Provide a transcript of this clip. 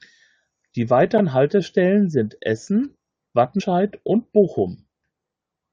Die weiteren Haltestellen sind Essen, Wattenscheid und Bochum.